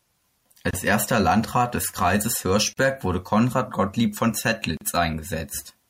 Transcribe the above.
Als erster Landrat des Kreises Hirschberg wurde Conrad Gottlieb von Zedlitz eingesetzt.